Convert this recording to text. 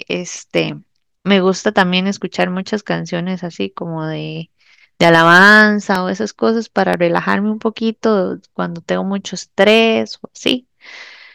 este, me gusta también escuchar muchas canciones así como de, de alabanza o esas cosas para relajarme un poquito cuando tengo mucho estrés o así.